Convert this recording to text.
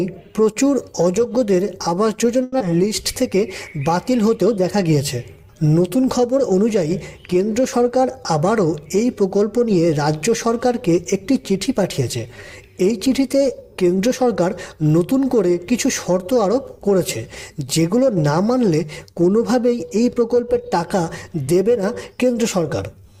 প্রচুর অযোগ্যদের আবাস যোজনার লিস্ট থেকে বাতিল হতেও দেখা গিয়েছে নতুন খবর অনুযায়ী কেন্দ্র সরকার আবারও এই প্রকল্প নিয়ে রাজ্য সরকারকে একটি চিঠি পাঠিয়েছে এই চিঠিতে কেন্দ্র সরকার নতুন করে কিছু শর্ত আরোপ করেছে যেগুলো না মানলে কোনোভাবেই এই প্রকল্পের টাকা দেবে না কেন্দ্র সরকার